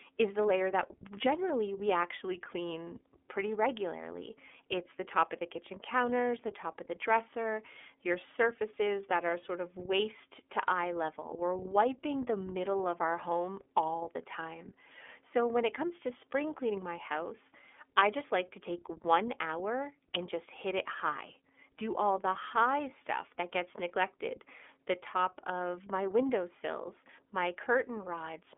is the layer that generally we actually clean pretty regularly. It's the top of the kitchen counters, the top of the dresser, your surfaces that are sort of waist to eye level. We're wiping the middle of our home all the time. So when it comes to spring cleaning my house, I just like to take one hour and just hit it high. Do all the high stuff that gets neglected the top of my window sills, my curtain rods,